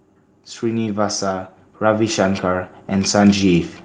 Srinivasa Ravi Shankar and Sanjeev